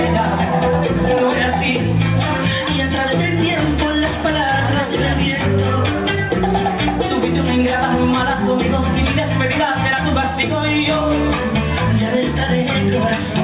lloras